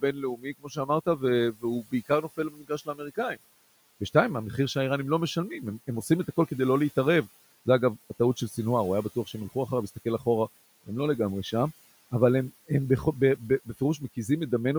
הבינלאומי, כמו שאמרת, והוא בעיקר נופל במגרש של האמריקאים. ושתיים, המחיר שהאיראנים לא משלמים, הם, הם עושים את הכל כדי לא להתערב. זה אגב הטעות של סינואר, הוא היה בטוח שהם ילכו אחריו, הסתכל אחורה, הם לא לגמרי שם, אבל הם, הם בכ, ב, ב, בפירוש מקיזים את דמנו